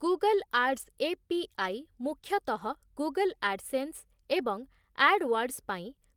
Google Ads API. ମୁଖ୍ୟତଃ Google AdSense ଏବଂ AdWords ପାଇଁ